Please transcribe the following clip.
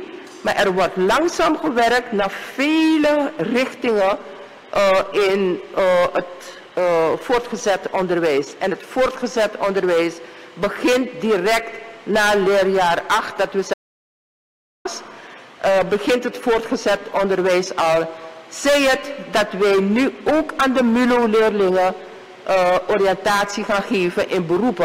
Maar er wordt langzaam gewerkt naar vele richtingen eh, in eh, het voortgezet onderwijs. En het voortgezet onderwijs begint direct na leerjaar 8, dat we zeggen klas, begint het voortgezet onderwijs al. Zij het dat wij nu ook aan de MULO-leerlingen oriëntatie gaan geven in beroepen.